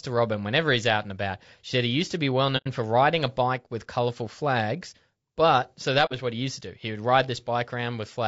to Robin whenever he's out and about. She said he used to be well known for riding a bike with colorful flags, but so that was what he used to do. He would ride this bike around with flags,